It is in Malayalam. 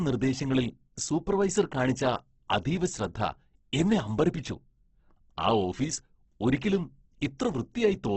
നിർദ്ദേശങ്ങളിൽ സൂപ്പർവൈസർ കാണിച്ച അതീവ ശ്രദ്ധ എന്നെ അമ്പരപ്പിച്ചു. ആ ഓഫീസ് ഒരിക്കലും ഇത്ര വൃത്തിയായി